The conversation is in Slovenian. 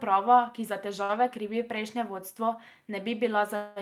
uprava, ki za težave krivi prejšnje vodstvo, ne bi bila